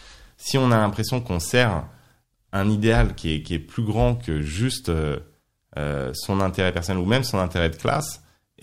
si on a l'impression qu'on sert un idéal qui est, plus grand que juste euh, euh, son intérêt personnel ou même son intérêt de classe,